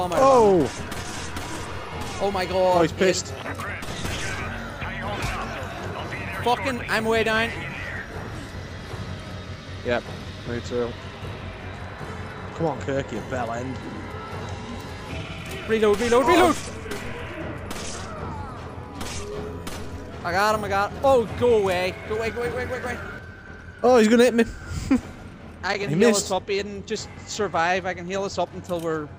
my Oh! God. Oh, my God. Oh, he's pissed. In. Fucking, I'm way down. Yep, me too. Come on, Kirk, you bell end. Reload, reload, oh. reload! I got him, I got him. Oh, go away. Go away, go away, go away, go away. Oh, he's gonna hit me. I can he heal missed. us up, Aiden. Just survive. I can heal us up until we're...